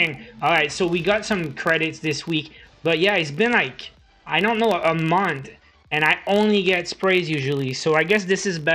All right, so we got some credits this week. But yeah, it's been like, I don't know, a month. And I only get sprays usually. So I guess this is